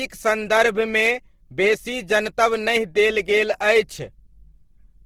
सन्दर्भमे बेसी जनतब नहि देल गेल अछि।